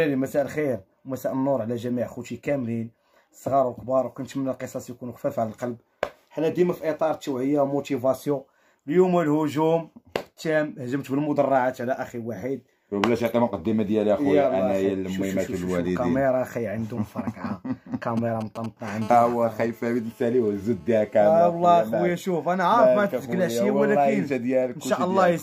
مساء الخير مساء النور على جميع خوتي كاملين صغار وكبار وكنتمنى القصص يكونوا خفاف على القلب حنا ديما في اطار التوعيه وموتيفاسيون اليوم الهجوم تام هجمت بالمدرعات على اخي وحيد بلاش عطي مقدمه ديالي اخويا انا هي المهمات الوالدين الكاميرا اخي عندهم فرقعه كاميرا مطمطه عندهم ها آه، هو خايف فهمت نسالي وهزو الدها كامله آه، والله اخويا شوف انا عارف ما هي ولكن ان شاء الله